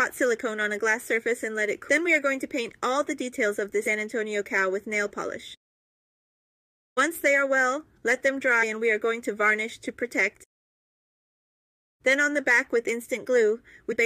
hot silicone on a glass surface and let it cool. Then we are going to paint all the details of this San Antonio cow with nail polish. Once they are well, let them dry and we are going to varnish to protect. Then on the back with instant glue, we base